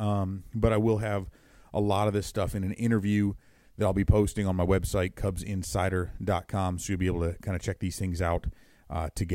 um, but I will have a lot of this stuff in an interview that I'll be posting on my website, cubsinsider.com. So you'll be able to kind of check these things out uh,